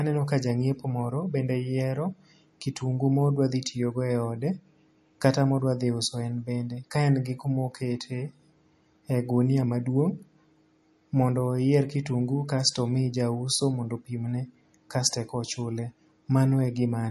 aneneo ka janyiepo moro bende yiero kitungu ma odwa dhi tiyogo e ode kata ma odwa dhi uso en bende. Ka en gi kuma okete, e ogunia maduong' mondo oyier kitungu kasto omi jauso mondo opimne. Kasto eka ochule. Mano e gima